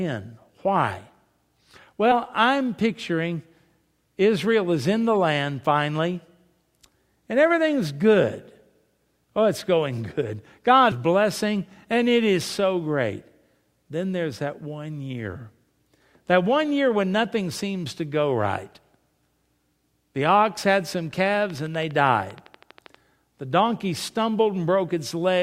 in. Why? Well, I'm picturing Israel is in the land finally and everything's good. Oh, it's going good. God blessing, and it is so great. Then there's that one year. That one year when nothing seems to go right. The ox had some calves and they died. The donkey stumbled and broke its leg